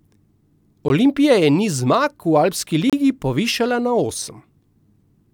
Olimpija je niz zmag v Alpski ligi povišala na osem.